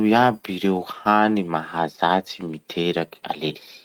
iaby ireo hany mahazatry miteraky alerzika?